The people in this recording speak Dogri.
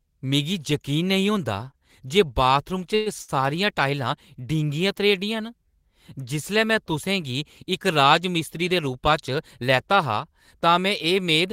मिगी जकीन नेईं होंदा जे बाथरूम च सारियां टाइलां डींगियां-त्रेह्‌ड़ियां न! जिसलै में तुसें गी इक राजमिस्त्री दे रूपा च लैता हा तां में एह् मेद